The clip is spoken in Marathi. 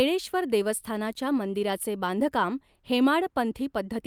येळेश्व़र देवस्थानाच्या मंदिराचे बांधकाम हेमाडपंथी पद्धतीचे